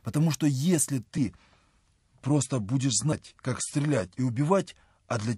Потому что если ты просто будешь знать, как стрелять и убивать, а для